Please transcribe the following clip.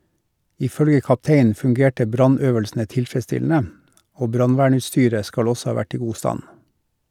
Ifølge kapteinen fungerte brannøvelsene tilfredsstillende, og brannvernutstyret skal også ha vært i god stand.